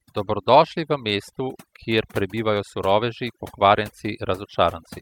Dobrodošli v mestu, kjer prebivajo suroveži, pokvarjenci, razočaranci.